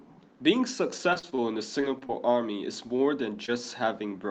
being successful in the Singapore Army is more than just having